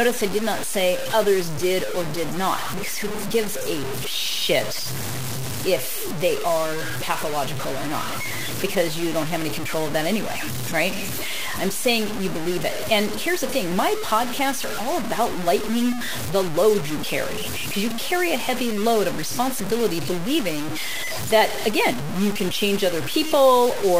Notice I did not say others did or did not, because who gives a shit if they are pathological or not? because you don't have any control of that anyway, right? I'm saying you believe it. And here's the thing my podcasts are all about lightening the load you carry because you carry a heavy load of responsibility, believing that, again, you can change other people or